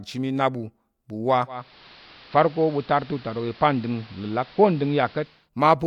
nlakchi mi na ɓu, ɓu wa farko ɓu ar te utarok i pa ndəng nləlak. ko ndəng ya ka̱t mma